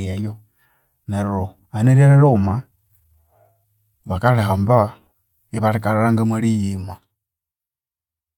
riryeyo. Neryu hane erihere righuma, bakarihamba ibarikalanga mwariyima.